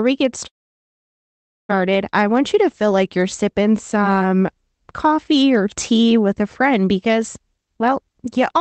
we get started, I want you to feel like you're sipping some coffee or tea with a friend because, well, you